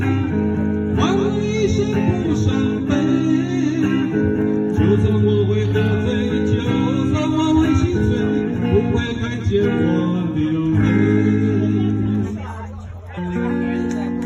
换不伤悲。就算我会就算我会心碎，不会看见我流泪，不会看